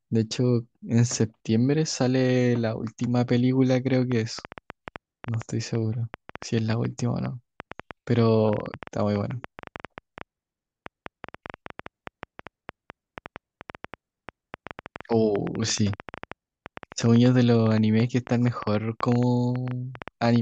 De hecho, en septiembre sale la última película, creo que es. No estoy seguro si es la última o no, pero está muy bueno. Oh, sí. Según yo, es de los animes que están mejor como